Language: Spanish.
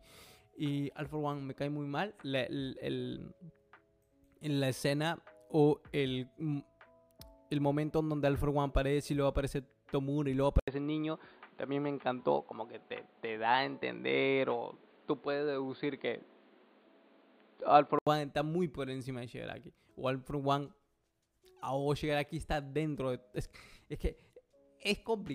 Y Alpha One me cae muy mal. en la escena o el mm, el momento en donde Alfred One aparece y luego aparece Tomura y luego aparece el niño, también me encantó, como que te, te da a entender o tú puedes deducir que Alfred One está muy por encima de Shigaraki. O Alfred One, o aquí está dentro Es, es, que es complicado